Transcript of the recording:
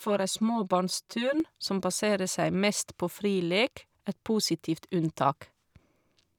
er småbarnsturn - som baserer seg mest på fri lek - et positivt unntak.